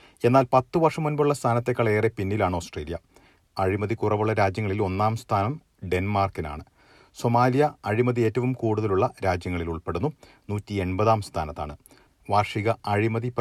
എന്നാൽ പത്തു വർഷം മുൻപുള്ള സ്ഥാനത്തേക്കാൾ ഏറെ പിന്നിലാണ് ഓസ്ട്രേലിയ അഴിമതി കുറവുള്ള രാജ്യങ്ങളിൽ ഒന്നാം സ്ഥാനം ഡെൻമാർക്കിനാണ് സൊമാലിയ അഴിമതി ഏറ്റവും കൂടുതലുള്ള രാജ്യങ്ങളിൽ ഉൾപ്പെടുന്നു നൂറ്റി എൺപതാം സ്ഥാനത്താണ് വാർഷിക അഴിമതി